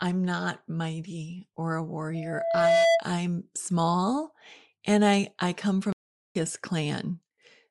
I'm not mighty or a warrior. I I'm small and I I come from weakest clan.